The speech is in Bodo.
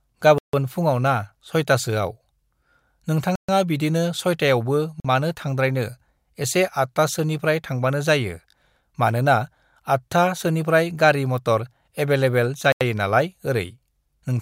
"गाबोन फुङाव ना, सयटासोयाव। नोंथाङा बिदिनो सयटायावबो मानो थांद्रायनो एसे आतटा सोनिफ्राय थांबानो जायो, मानोबा आतथा सोनिफ्राय गारि मटर एबेलेबेल (available) जायो नालाय ओरै।